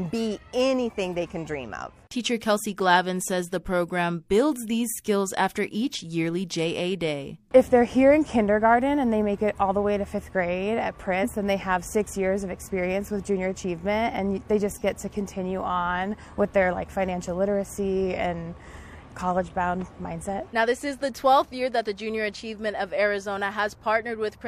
be anything they can dream of. Teacher Kelsey Glavin says the program builds these skills after each yearly JA Day. If they're here in kindergarten and they make it all the way to fifth grade at Prince, then they have six years of experience with junior achievement and they just get to continue on with their like financial literacy and college bound mindset. Now, this is the 12th year that the Junior Achievement of Arizona has partnered with